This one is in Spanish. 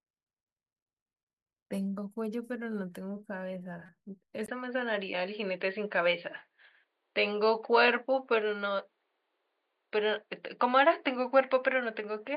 Tengo cuello, pero no tengo cabeza. Eso me sonaría el jinete sin cabeza. Tengo cuerpo, pero no, pero, ¿cómo era? Tengo cuerpo, pero no tengo qué.